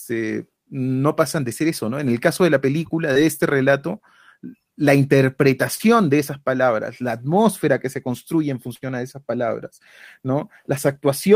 este, no pasan de ser eso, ¿no? En el caso de la película, de este relato, la interpretación de esas palabras, la atmósfera que se construye en función a esas palabras, ¿no? Las actuaciones